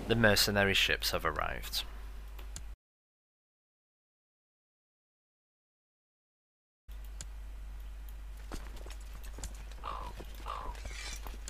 The mercenary ships have arrived.